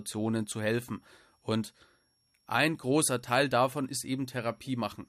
Situationen zu helfen. Und ein großer Teil davon ist eben Therapie machen.